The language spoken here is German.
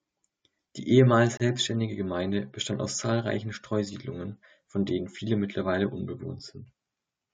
Die ehemals selbstständige Gemeinde bestand aus zahlreichen Streusiedlungen, von denen viele mittlerweile unbewohnt sind.